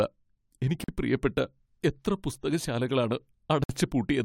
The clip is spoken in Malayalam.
എനിക്ക് പ്രിയപ്പെട്ട എത്ര പുസ്തകശാലകളാണ് അടച്ച് പൂട്ടിയത്.